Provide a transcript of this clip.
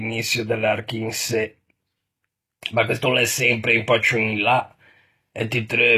l'iniçio de l'archinçê, ma questo o l'é sempre un pö ciù in là, e pöi ti treuvi